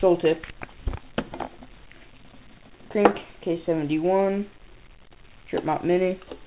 Soultip K71. Drip Mop Mini.